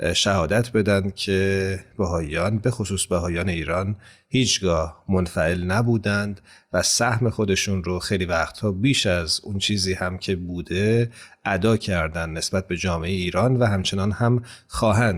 شهادت بدن که بهاییان به خصوص بهاییان ایران هیچگاه منفعل نبودند و سهم خودشون رو خیلی وقتها بیش از اون چیزی هم که بوده ادا کردن نسبت به جامعه ایران و همچنان هم خواهند